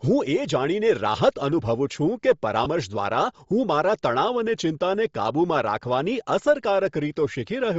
હું એ જાણીને રાહત અનુભવું છું કે પરામર્શ દ્વારા હું મારા તણાવ અને ચિંતાને કાબૂમાં રાખવાની અસરકારક રીતો શીખી રહ્યો